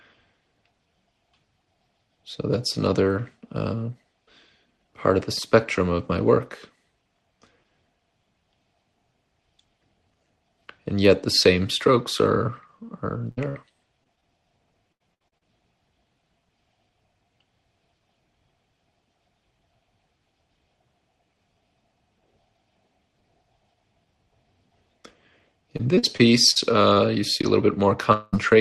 So that's another uh, part of the spectrum of my work. And yet the same strokes are, are there. In this piece, uh, you see a little bit more concentration